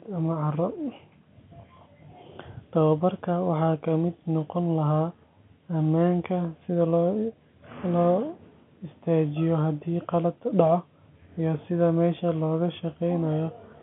ama carro. Tababarka waxaa ka mid noqon lahaa ammaanka – sida loo istaajiyo haddii qalad dhaco, iyo sida meesha looga shaqeynayo